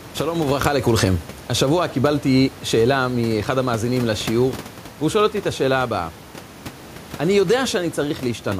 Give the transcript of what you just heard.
שלום וברכה לכולכם. השבוע קיבלתי שאלה מאחד המאזינים לשיעור, והוא שואל אותי את השאלה הבאה. אני יודע שאני צריך להשתנות.